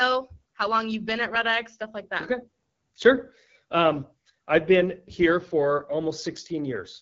how long you've been at Red X, stuff like that. Okay, sure. Um, I've been here for almost 16 years,